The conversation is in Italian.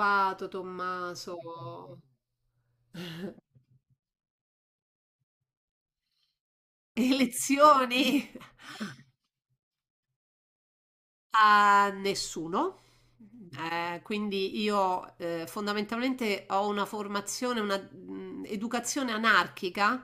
trovato Tommaso. Elezioni? A nessuno. Eh, quindi io eh, fondamentalmente ho una formazione, una mh, educazione anarchica,